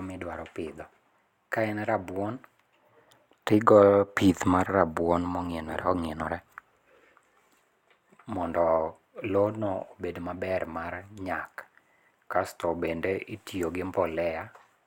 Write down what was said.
midwaro pidho, kaen rabuon tigoyo pith mar rabuon mong'ienore onginore mondo lono obed maber mar nyak kasto bende itiyo gi mbolea,